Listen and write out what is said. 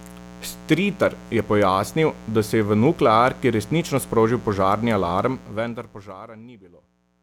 Stritar je pojasnil, da se je v nuklearki resnično sprožil požarni alarm, vendar požara ni bilo.